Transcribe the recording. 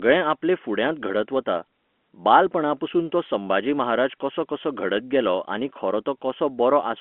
आपले फुड्यांत घडत वता, बालपणापसून तो संभाजी महाराज कसो कसो घडत गेला आनी खरो तो कसो बरो